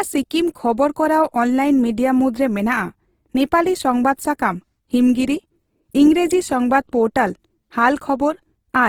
ᱥᱤᱠᱤᱢ ᱠᱷᱚᱵᱚᱨ ᱠᱚᱨᱟᱣ online media ᱢᱩᱫᱨᱮ ᱢᱮᱱᱟᱜᱼᱟ ᱱᱮᱯᱟᱞᱤ ᱥᱚᱝᱵᱟᱫ ᱥᱟᱠᱟᱢ ᱦᱤᱢᱜᱤᱨᱤ, ᱤᱝᱨᱮᱡᱤ ᱥᱚᱝᱵᱟᱫ ᱯᱳᱨᱴᱚᱞ ᱦᱟᱞ ᱠᱷᱚᱵᱚᱨ